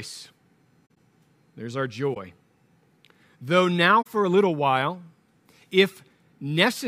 There's our joy. Though now for a little while, if